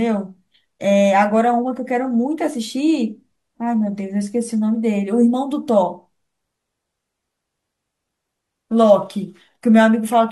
entendeu? É, agora, uma que eu quero muito assistir. Ai, meu Deus, eu esqueci o nome dele. O irmão do Thor, Loki, que o meu amigo fala